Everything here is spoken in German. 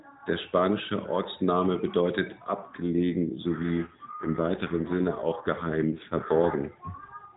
Der spanische Ortsname bedeutet „abgelegen“, sowie im weiteren Sinne auch „geheim, verborgen“.